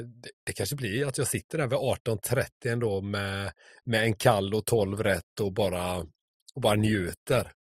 det, det, kanske blir att jag sitter där vid 18.30 ändå med, med en kall och 12 rätt och bara, och bara njuter.